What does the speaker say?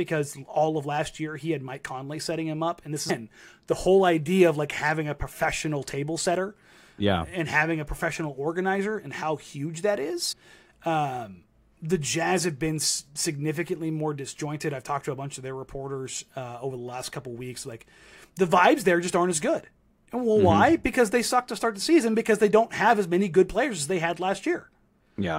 because all of last year he had Mike Conley setting him up. And this is again the whole idea of like having a professional table setter. Yeah. And having a professional organizer and how huge that is. Um, the Jazz have been significantly more disjointed. I've talked to a bunch of their reporters uh, over the last couple weeks. Like the vibes there just aren't as good. Well, mm-hmm. why? Because they suck to start the season because they don't have as many good players as they had last year. Yeah.